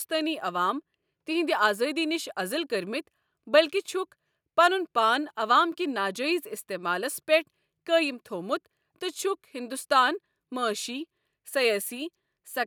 ہندوستٲنی عوام تہنٛدِ آزٲدی نِش أزٕل کوٚڑمت بلکہ چھکھ پَنُن پان عوام کہِ ناجٲیِز اِستعمالس پٮ۪ٹھ قٲیم تھوومُت تہٕ چھکھ ہندوستان معٲشی، سیٲسی،